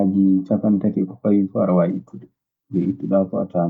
capantati e ko fawi fuu aɗe waawi ittude.